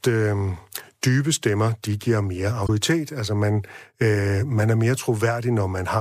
øh, dybe stemmer, de giver mere autoritet. Altså man, øh, man er mere troværdig, når man har